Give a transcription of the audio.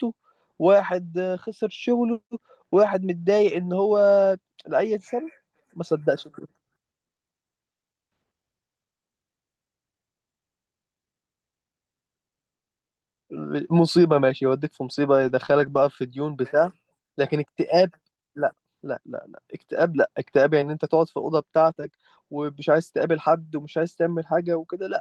واحد خسر شغله واحد متضايق ان هو لاي سبب ما صدقش مصيبة ماشي يوديك في مصيبة يدخلك بقى في ديون بتاع لكن اكتئاب لا لا لا لا اكتئاب لا اكتئاب يعني انت تقعد في الأوضة بتاعتك ومش عايز تقابل حد ومش عايز تعمل حاجة وكده لا